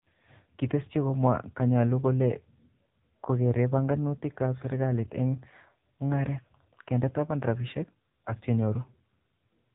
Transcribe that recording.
Kiteschi komwa Kanyalu kole kogere panganutil serkalit eng mungaret, kende tapan rabisirk ak chenyoru.